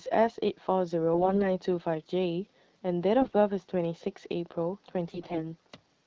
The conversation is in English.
S eight four Zero one nine two five J and Date of birth IS twenty six April twenty ten